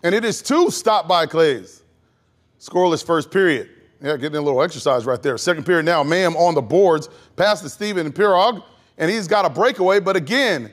and it is two stopped by Clays. Scoreless first period. Yeah, getting a little exercise right there. Second period now, Mayhem on the boards, pass to Steven Pirog, and he's got a breakaway, but again,